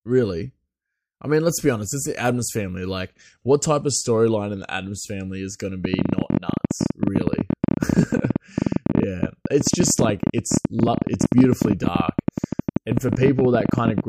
really. I mean, let's be honest, it's the Addams family. Like, what type of storyline in the Addams family is going to be not nuts, really? yeah, it's just like it's lo- it's beautifully dark. And for people that kind of